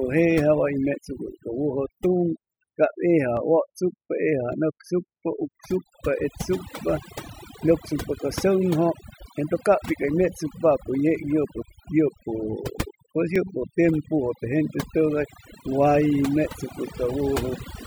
jeja way metsucu ca wuju tun cab ellaju wutsucpa ellaju nucsucpa u ucsucpu etsucpa nucsucpa ca sunju entu cab pica metsucu ca wuju